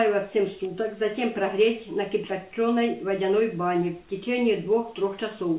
7 суток, затем прогреть на кипяченой водяной бане в течение 2-3 часов.